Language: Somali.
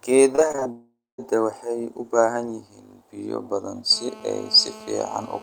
Geedaha bamiyada waxay u baahan yihiin biyo badan si ay si fiican u koraan.